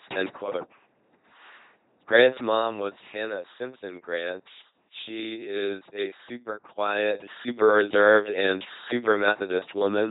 end quote. Grant's mom was Hannah Simpson Grant. She is a super quiet, super reserved, and super Methodist woman.